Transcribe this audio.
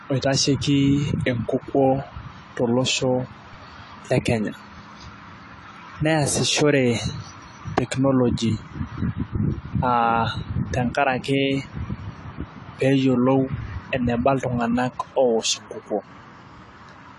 oitasheki enkukuo tolosho le kenya. neesishore technology aa tenkaraki peeyiolou eneba iltunganak oosh enkukuo.